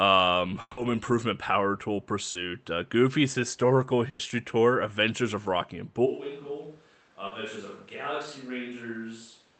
um, Home Improvement Power Tool Pursuit, uh, Goofy's Historical History Tour, Adventures of Rocky and Bullwinkle, uh, Adventures of Galaxy Rangers,